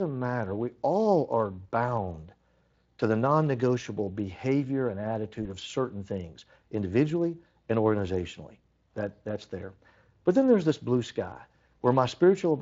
matter. We all are bound to the non negotiable behavior and attitude of certain things, individually and organizationally. That, that's there. But then there's this blue sky where my spiritual